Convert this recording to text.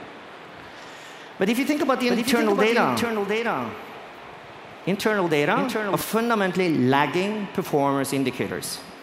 But if you think about the internal data, internal data are fundamentally lagging performance indicators.